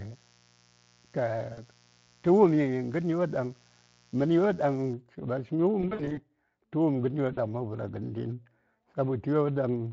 tə wumi gəryo daŋ məni won daŋ chi: basmi wumgəni tə wumgəryo daŋ ma vər gəni sabu tə yo danŋ